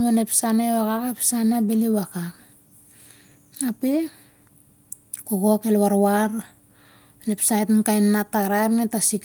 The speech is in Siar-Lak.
on ep sah na i wakak apep sah na bel i wakak. E koko kel warwar onep saet anun kor nanat tarai arin e tasik